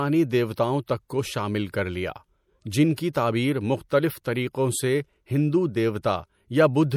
دیوتاؤں تک کو شامل کر لیا، جن کی تعبیر مختلف طریقوں سے ہندو دیوتا یا بدھا